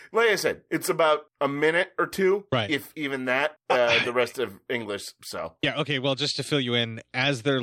Like I said, it's about a minute or two, right? If even that, uh, the rest of English. So yeah. Okay. Well, just to fill you in, as they're